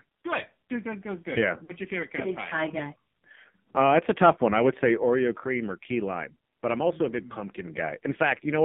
Good, good, good, good, good. Yeah. What's your favorite kind big of pie? Pie guy. Uh, it's a tough one. I would say Oreo cream or key lime, but I'm also a big mm. pumpkin guy. In fact, you know